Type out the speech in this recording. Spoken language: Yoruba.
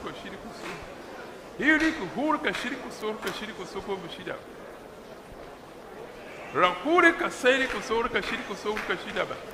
sirico, hiriku hurka shirku surka shirku suku shida rakurika sairika surka shirku surka shida ba